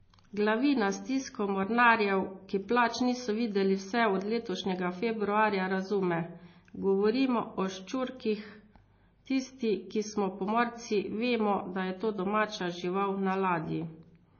Glavina stisko mornarjev ki plač niso videli vse od letošnjega februarja razume: 'Govorimo o ščurkih, tisti, ki smo pomorci, vemo, da je to domača žival na ladji.